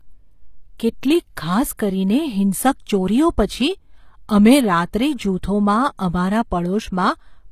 કેટલીક ખાસ કરીને હિંસક ચોરીઓ પછી અમે રાત્રે જૂથોમાં અમારા પડોશમાં